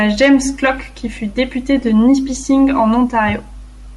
James Klock qui fut député de Nipissing en Ontario.